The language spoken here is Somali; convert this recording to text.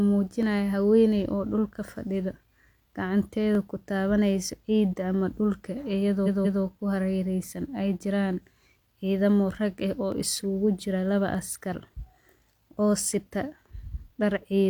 mujinayaa haweneey oo dhulka fadhida ,gacanteeda ku tawaneysa ciidda ama dhulka ayadoo ku harereysan ay jiraan ciidamo rag eh oo isugu jira lawa askar oo sita dhar ciidan